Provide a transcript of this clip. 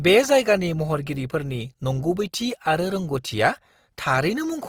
बे जायगानि महरगिरिफोरनि नंगुबैथि आरो रोंग'थिया थारैनो